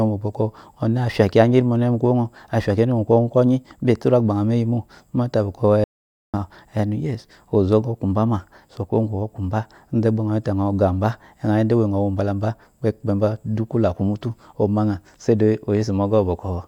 bɔriyi mɔmɔ aba ɔnɛ afya kiya ngirime ɔnɛ mukuwo ɔə afya kiya ngirimo mukuwo kwɔnyi gba tura ɛnu gbo awu enu yes ozɔgɔ ɔkwu mbama sukuwo ngu ɔkwu mba inde gba yɔ yitu ta ya gambu inde əɔyitu ewo iyi uəɔ əɔwo mulambakpɛkpe mba inde kwo laku mutu oma əa saide oyese mɔgɔ əwu bɔkɔ